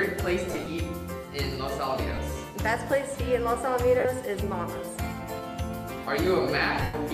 great place to eat in Los Alamitos? The best place to eat in Los Alamitos is Mama's. Are you a Mac or